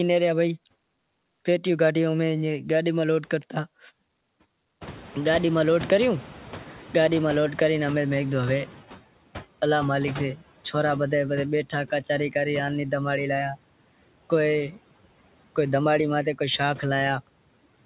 موٹیوں۔ کوئی دماڑی ماتھے کوئی شاخ لایا